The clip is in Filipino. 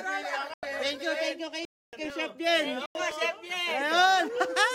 Thank you, thank you kay Chef Ben. Thank Chef Ayun.